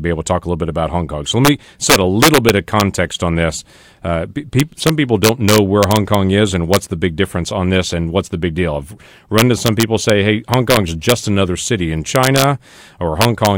be able to talk a little bit about Hong Kong. So let me set a little bit of context on this. Uh, pe- some people don't know where Hong Kong is and what's the big difference on this and what's the big deal. I've run to some people say, hey, Hong Kong's just another city in China, or Hong Kong